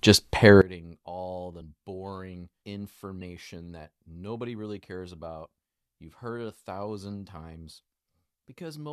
just parroting all the boring information that nobody really cares about. You've heard a thousand times because